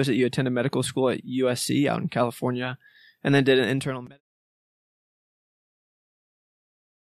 is that you attended medical school at USC out in California and then did an internal medicine residency at Duke University Medical Center. We also know you're